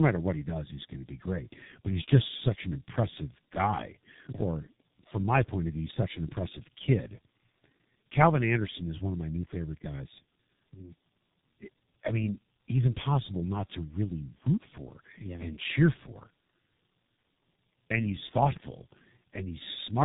matter what he does, he's going to be great. But he's just such an impressive guy, yeah. or from my point of view, such an impressive kid. Calvin Anderson is one of my new favorite guys. Mm. I mean, he's impossible not to really root for yeah. and cheer for. And he's thoughtful and he's smart